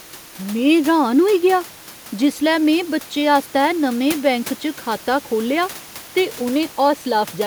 में र्‌हान होई गेआ जिसलै में बच्चे आस्तै नमें बैंक च खाता खोह्ल्लेआ ते उ'नें हौसला अफजाई